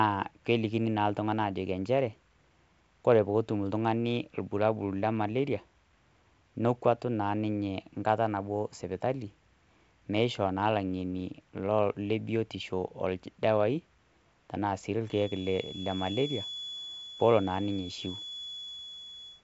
naa kelikini naa iltung'ana ajoki enchere, kore pee etum ltung'ani ilbulabul le malaria, nekwatu naa ninye enkata nabo sipitali, neisho naa ilaing'eni le biotisho oldawai, tanaa sii ilkeek le Malaria, peelo naa ninye aishuu.